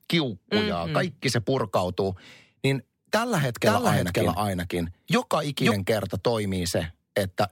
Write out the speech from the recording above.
kiukku ja mm-hmm. kaikki se purkautuu, niin tällä hetkellä ainakin joka ikinen kerta toimii se, että